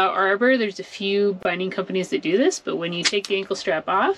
Arbor, there's a few binding companies that do this, but when you take the ankle strap off,